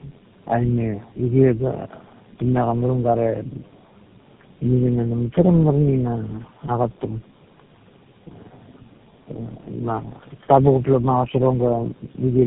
aime, irie ga tume agimarung gare migana la mitara mamarani na agat tung. Ma tavugup la ma kosarong ga irie